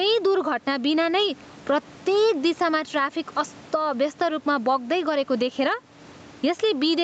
दुर्घटनाबिना नै प्रत्येक दिशामा ट्राफिक अस्तव्यस्त रूपमा बग्दै गरेको देखेर यसले